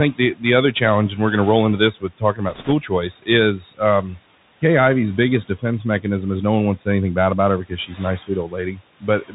think the, the other challenge, and we're going to roll into this with talking about school choice, is um, Kay Ivey's biggest defense mechanism is no one wants to say anything bad about her because she's a nice, sweet old lady. But